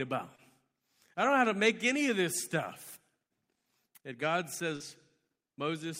about. I don't know how to make any of this stuff. And God says, Moses,